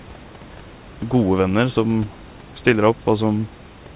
Gode venner, som stiller opp og som